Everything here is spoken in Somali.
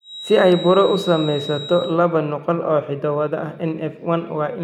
Si ay buro u samaysato, laba nuqul oo hiddo-wadaha NF1 waa in